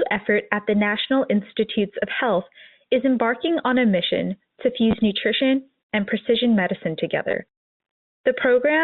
effort at the National Institutes of Health is embarking on a mission to fuse nutrition and precision medicine together. The program,